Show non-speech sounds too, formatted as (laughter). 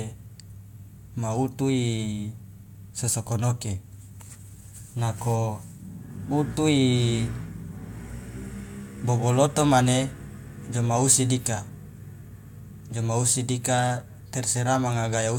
ma utu i sosokonoke (noise) nako utu i (noise) boboloto mane joma usi dika joma usi dika tersera manga gaya